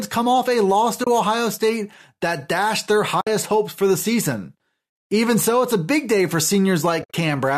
come off a loss to Ohio State that dashed their highest hopes for the season. Even so, it's a big day for seniors like Cam